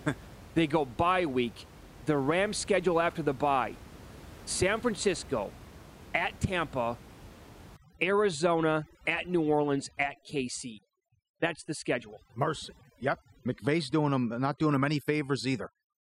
they go bye week. The Rams schedule after the bye: San Francisco, at Tampa, Arizona, at New Orleans, at KC. That's the schedule. Mercy. Yep. McVay's doing them, not doing them any favors either,